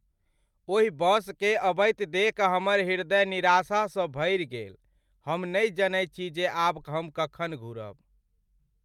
ओहि बसकेँ अबैत देखि हमर हृदय निराशासँ भरि गेल। हम नहि जनैत छी जे आब हम कखन घुरब।